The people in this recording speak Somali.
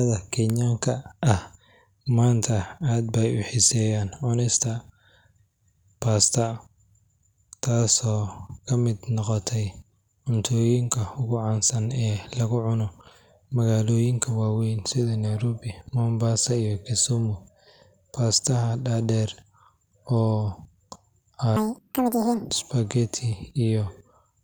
Kenyaanka ah maanta aad bay u xiiseeyaan cunista pasta, taasoo ka mid noqotay cuntooyinka ugu caansan ee lagu cuno magaalooyinka waaweyn sida Nairobi, Mombasa iyo Kisumu. Pasta-ha dhaadheer, oo ay kamid yihiin spaghetti iyo